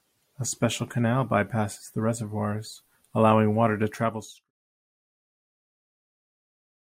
A special canal bypasses the reservoirs allowing water to travel straight through the carrier.